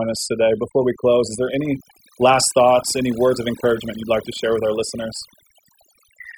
us today. Before we close, is there any last thoughts, any words of encouragement you'd like to share with our listeners?